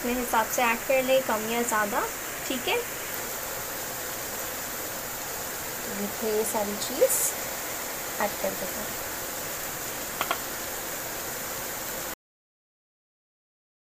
अपने हिसाब से ऐड कर लें कम या ज़्यादा ठीक है ये सारी चीज़ ऐड कर देते हैं